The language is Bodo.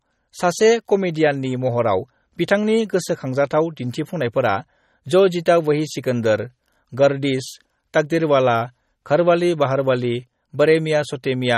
सासे कमेदियाननि महराव बिथांनि गोसोखांजाथाव दिन्थिफुंनायफोरा जो जीता वही सिकंदर, गर्दिश, तकदीरवाला, घरवाली बहारवाली, बड़े मियां छोटे मियां